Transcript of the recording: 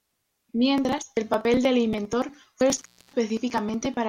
Mientras que el papel de "El Inventor" fue específicamente para